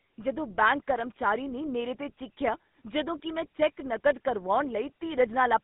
ਜਦੋਂ ਬੈਂਕ ਕਰਮਚਾਰੀ ਨੇ ਮੇਰੇ 'ਤੇ ਚੀਖਿਆ ਜਦੋਂ ਕੀ ਮੈਂ ਚੈੱਕ ਨਕਦ ਕਰਵਾਉਣ ਲਈ ਧੀਰਜ ਨਾਲ